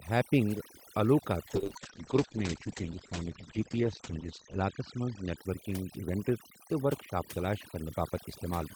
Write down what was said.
happening, الوکَا تہٕ group می چھُ تُہنٛدِ فونُک جی پی ایس تُہنٛدِس علاقَس منٛز نیٹ ورکنگ ایونٹہٕ تہٕ ورکشاپ تلاش کرنہٕ باپتھ استعمال